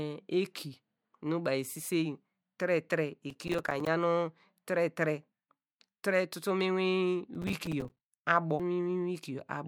eki nu baw esisen yor tire tire, eki yor ka eyan tire tire, tire tutu mu lnwin wiki yor abo